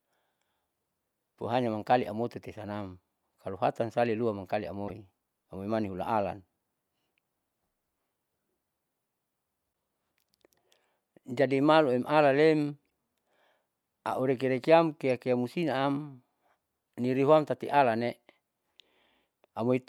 pohanya mangkali amototesanam kalo hatansalilua mangkali amoi, amoimani hula alan jadi malu emalalem au rekirekiam keakea musinam niriuhan tati alananne'e amoitui